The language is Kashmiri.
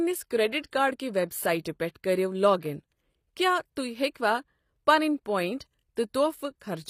پنٛنِس کریڈٹ کارڈ کِہ ویب سائٹِہ پیٹھ كٔرِیو لاگ اِن ۔ کیاہ تُہۍ ہیكوا پنٕنۍ پوینٛٹ تہٕ تحفہٕ